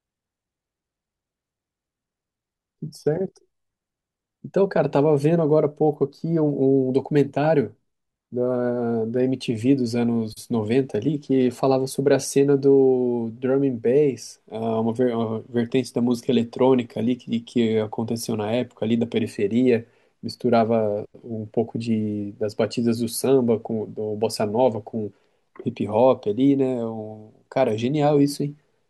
Tudo certo? Então, cara, tava vendo agora há pouco aqui um, um documentário da, da MTV dos anos 90 ali, que falava sobre a cena do drum and bass, ah, uma, ver- uma vertente da música eletrônica ali que, que aconteceu na época ali da periferia, misturava um pouco de, das batidas do samba, com, do bossa nova com hip hop ali, né? Um, cara, genial isso, hein?